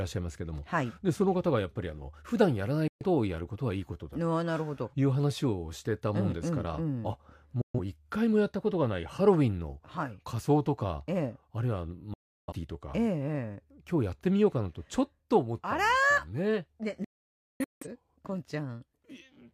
っしゃいますけども、うん、はい、でその方がやっぱりあの普段やらないとをやることはいいことだなるほどいう話をしてたもんですから、うんうんうん、あもう一回もやったことがないハロウィンの仮装とか、はい、あるいはまティーとか、ええ、今日やってみようかなとちょっと思ったんですけどね。ね何にしますこんちゃん